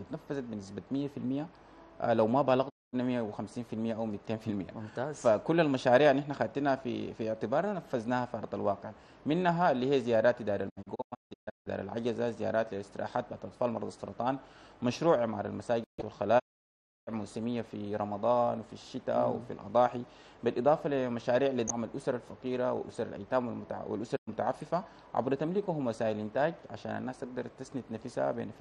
تنفذت بنسبه 100% آه، لو ما بالغنا وقلنا 150% او 200% ممتاز فكل المشاريع اللي احنا خدتنا في في اعتبارنا نفذناها في ارض الواقع منها اللي هي زيارات دار الميقومه زيارات دار العجزه زيارات للاستراحات بتاعت اطفال مرضى السرطان مشروع عمار المساجد والخلاوي موسمية في رمضان وفي الشتاء مم. وفي الأضاحي بالإضافة لمشاريع لدعم الأسر الفقيرة وأسر الأيتام والمتع... والأسر المتعففة عبر تمليكهم وسائل الانتاج عشان الناس تقدر تسند نفسها بنفسها